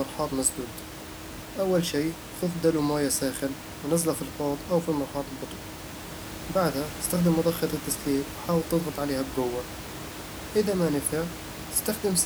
مرحاض مسدود. أول شي، خذ دلو موية ساخن ونزّله في الحوض أو المرحاض ببطء بعدها، استخدم مضخة التسليك وحاول تضغط عليها بقوة إذا ما نفع، استخدم